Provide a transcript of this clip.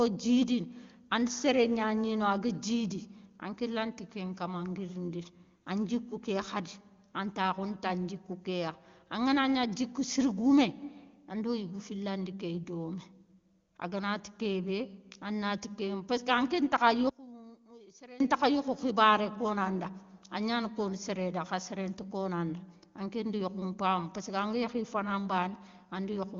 djidine, an da séré nia gni no a gua djidi, anké lante ké nkama nguirindine. An djikou ké khade, an takhoune tan djikou ké ya. An ga na nia djikou sire goumé, an do yigou filandi kéye domé. A ga na ti ké bé, an na ti kéŋe paske anké ntakha yékhou séré ntakha yékhou khibaré konanda, an niane kone séré da xa séré nta kone anda. Anké di yékhou mpame paske an ga yékhi fana mbane ande yékhou